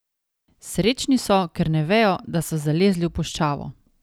Srečni so, ker ne vejo, da so zalezli v puščavo.